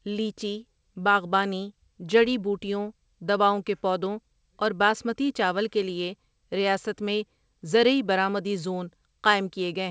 لیچی، باغبانی، جڑی بوٹیوں، دواؤں کے پودوں اور باسمتی چاول کے لیے ریاست میں زرعی برآمدی زون قائم کیے گئے